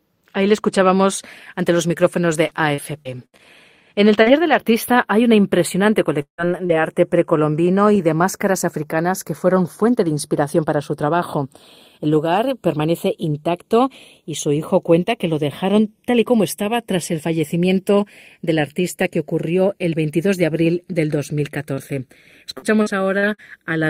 Ahí le escuchábamos ante los micrófonos de AFP. En el taller del artista hay una impresionante colección de arte precolombino y de máscaras africanas que fueron fuente de inspiración para su trabajo. El lugar permanece intacto y su hijo cuenta que lo dejaron tal y como estaba tras el fallecimiento del artista que ocurrió el 22 de abril del 2014. Escuchamos ahora a la